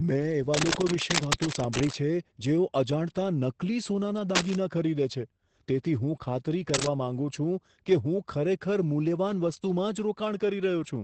મેં એવા લોકો વિશે વાતો સાંભળી છે જેઓ અજાણતાં નકલી સોનાના દાગીના ખરીદે છે તેથી હું ખાતરી કરવા માંગુ છું કે હું ખરેખર મૂલ્યવાન વસ્તુમાં જ રોકાણ કરી રહ્યો છું.